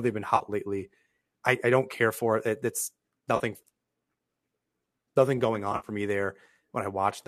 they've been hot lately. I, I don't care for it. It's nothing, nothing going on for me there when I watch